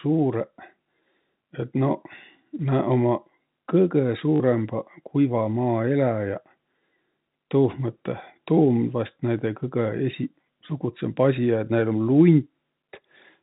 suurõq. Et noq, nä ummaq kõgõ suurõmbaq kuivamaa eläjäq. Tuuh mõttõh, et tuu um vaest näide kõgõ esiqsugutsõmb asi. Ja et näil um lunt,